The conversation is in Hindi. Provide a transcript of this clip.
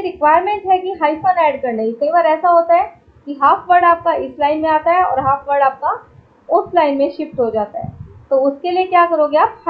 रिक्वायरमेंट है कि हाइफन ऐड करने की कई बार ऐसा होता है कि हाफ वर्ड आपका इस लाइन में आता है और हाफ वर्ड आपका उस लाइन में शिफ्ट हो जाता है तो उसके लिए क्या करोगे आप